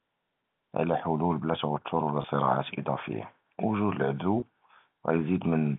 אִל-לַדוּד, חִית וַחְדִי מְקַוִּי לִל-סְלָאם אִל-דַاخְלִי, וְעַלַא אִל-עֻדְוִי קִתְּקְתְּל אִי אֻמְל. וַחְדִי קִתְּעַטִּי פְרְסָה לִל-בַּקַאא וְלִבְחַת עַל חֻלּוּל בְּלָא תֻּוּתְר וְלָא סְרַאקַאת אִזָּאְפִיָּה. וְגֻ'וּד אִל-עֻדְוִי יִזִיד מִן